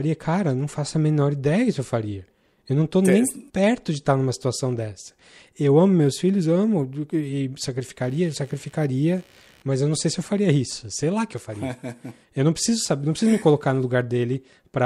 Cara, não faço a menor ideia se eu faria. Eu não tô nem perto de estar numa situação dessa. Eu amo meus filhos, amo, e sacrificaria, sacrificaria, mas eu não sei se eu faria isso. Sei lá que eu faria. eu não preciso saber, não preciso me colocar no lugar dele